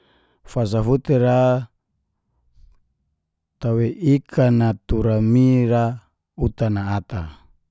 Fasa futi ra tawei ikan a tura mie ra, utan na ata.